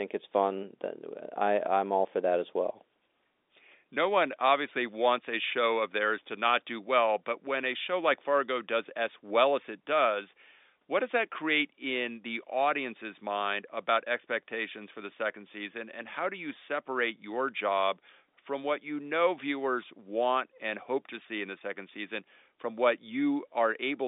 think it's fun, then I I'm all for that as well. No one obviously wants a show of theirs to not do well, but when a show like Fargo does as well as it does, what does that create in the audience's mind about expectations for the second season? And how do you separate your job from what you know viewers want and hope to see in the second season from what you are able